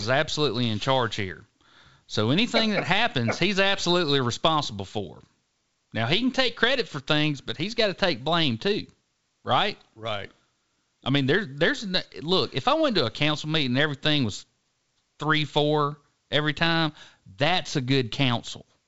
is absolutely in charge here. So anything that happens, he's absolutely responsible for. Now he can take credit for things, but he's got to take blame too, right? Right. I mean, there's there's look. If I went to a council meeting, and everything was three four every time. That's a good council